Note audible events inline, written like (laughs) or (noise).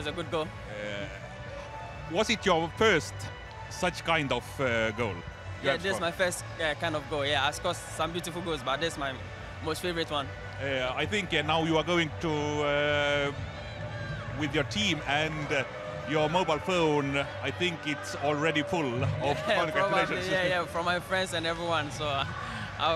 that was a good goal. Uh, was it your first such kind of uh, goal? Yeah, this is my first uh, kind of goal. Yeah, I scored some beautiful goals, but this is my most favorite one. Uh, I think uh, now you are going to uh, with your team and uh, your mobile phone. I think it's already full of (laughs) yeah, congratulations. yeah, yeah, (laughs) from my friends and everyone. So I'll,